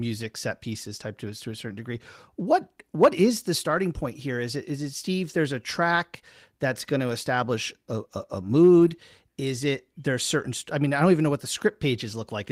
music set pieces type to to a certain degree. What what is the starting point here? Is it is it Steve? There's a track that's going to establish a, a, a mood. Is it there's certain? I mean, I don't even know what the script pages look like.